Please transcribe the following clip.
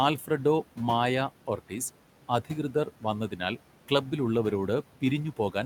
Alfredo Maya Ortiz അധികൃതർ വന്നതിനാൽ ക്ലബ്ബിലുള്ളവരോട് പിരിഞ്ഞുപോകാൻ